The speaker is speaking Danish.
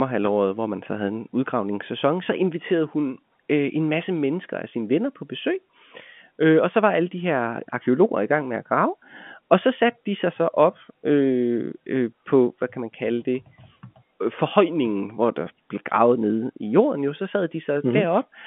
sommerhalvåret, hvor man så havde en udgravningssæson, så inviterede hun øh, en masse mennesker af sine venner på besøg. Øh, og så var alle de her arkeologer i gang med at grave, og så satte de sig så op øh, øh, på, hvad kan man kalde det, øh, forhøjningen, hvor der blev gravet nede i jorden jo, så sad de så mm-hmm. derop